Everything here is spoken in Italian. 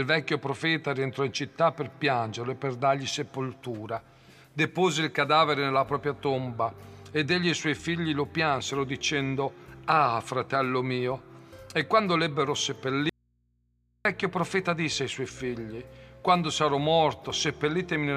vecchio profeta rientrò in città per piangerlo e per dargli sepoltura. Depose il cadavere nella propria tomba ed egli e i suoi figli lo piansero dicendo, Ah, fratello mio! E quando l'ebbero seppellito, vecchio profeta disse ai suoi figli, quando sarò morto, seppellitemi